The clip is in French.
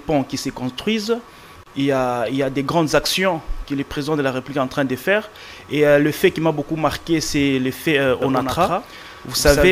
ponts qui se construisent, il y a, il y a des grandes actions que le président de la République est en train de faire. Et le fait qui m'a beaucoup marqué, c'est le fait Onatra. Vous savez,